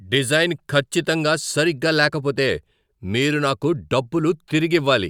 Design ఖచ్చితంగా సరిగ్గా లేకపోతే, మీరు నాకు డబ్బులు తిరిగివ్వాలి.